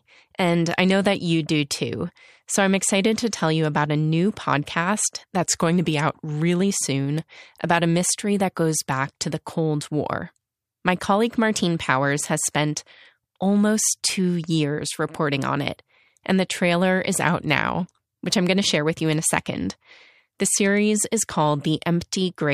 and I know that you do too. So I'm excited to tell you about a new podcast that's going to be out really soon about a mystery that goes back to the Cold War. My colleague Martine Powers has spent almost two years reporting on it, and the trailer is out now, which I'm going to share with you in a second. The series is called The Empty